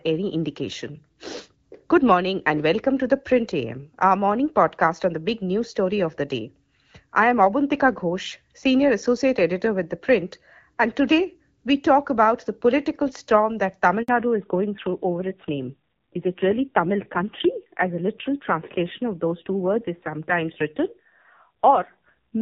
any indication. Good morning and welcome to the Print AM, our morning podcast on the big news story of the day. I am Abantika Ghosh, Senior Associate Editor with The Print, and today we talk about the political storm that Tamil Nadu is going through over its name. Is it really Tamil country, as a literal translation of those two words is sometimes written, or